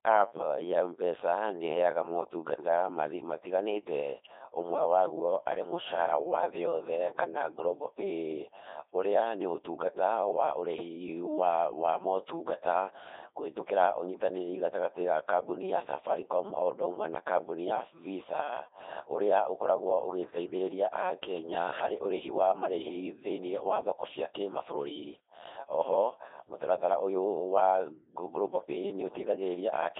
App ya M-pesa nĩheyaga motungata matiganĩte ũmwe waguo arĩ mũcara wa thĩ yothe kana global pay. Ũrĩa nĩ ũtungata wa ũrĩhi wa motungata kũhĩtũkĩra ũnyitanĩri gatagatĩ ga kamboni ya Safaricom o ũndũ ũmwe na kamboni ya Visa ũrĩa ũkoragwo ũgĩteithĩrĩria akenya harĩ ũrĩhi wa marĩhi thĩinĩ wa thoko cia kĩmabũrũri. Oho mũtaratara ũyũ wa global pay nĩũteithagĩrĩria